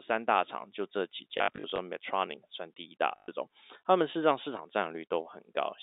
三大厂就这几家，比如说 m e t r o n i c 算第一大这种，他们事实上市场占有率都很高，